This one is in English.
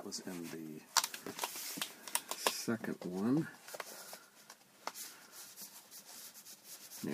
was in the second one. Yeah,